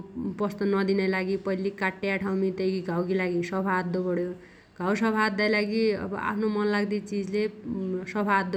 पस्त नदिनाइ लागि पैल्ली काट्ट्या ठाउमी तैगी घाउगी लागि सफा अद्दोपण्यो । घाउ सफा अद्दाइ लागि अब आफ्नो मन लाग्दी चिजले सफा अद्दो